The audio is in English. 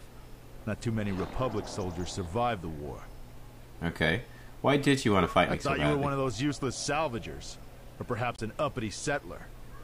Not too many Republic soldiers survived the war. Okay. Why did you want to fight I me? I thought you were one of those useless salvagers, or perhaps an uppity settler.